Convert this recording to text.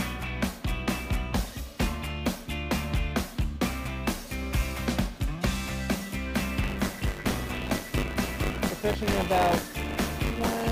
We're fishing in about uh,